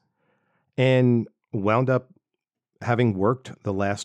and wound up having worked the last